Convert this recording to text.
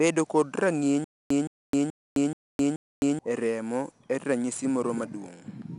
Bedo kod rang`iny e remo en ranyisi moro maduong`.